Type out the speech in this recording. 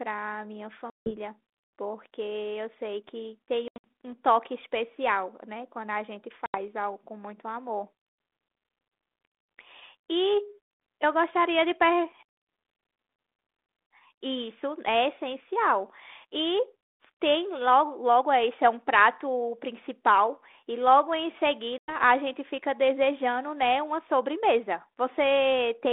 para minha família, porque eu sei que tem um, um toque especial, né, quando a gente faz algo com muito amor. E eu gostaria de perguntar. Isso é essencial. E tem logo, logo é, esse é um prato principal e logo em seguida a gente fica desejando, né, uma sobremesa. Você